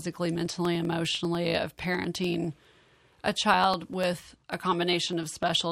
physically, mentally, emotionally of parenting a child with a combination of special